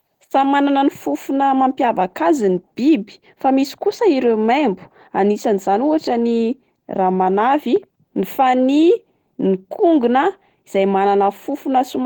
Samy manana ny fofona mampiavaka azy ny biby, fa misy kosa ireo maimbo anisan'izany ohatra: ny ramanavy, ny fanihy, ny kongona izay manana fofona